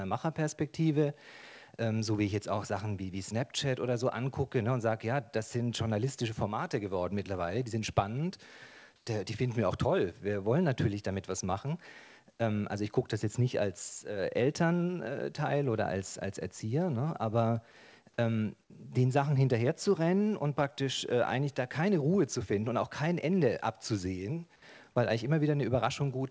Macherperspektive, ähm, so wie ich jetzt auch Sachen wie, wie Snapchat oder so angucke ne? und sage, ja, das sind journalistische Formate geworden mittlerweile, die sind spannend, der, die finden wir auch toll. Wir wollen natürlich damit was machen. Ähm, also ich gucke das jetzt nicht als äh, Elternteil oder als, als Erzieher, ne? aber ähm, den Sachen hinterherzurennen und praktisch äh, eigentlich da keine Ruhe zu finden und auch kein Ende abzusehen, weil eigentlich immer wieder eine Überraschung gut